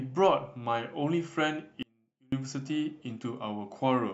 brought my only friend university into our quarrel